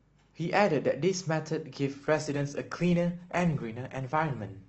he added that this method give residents a cleaner and greener environment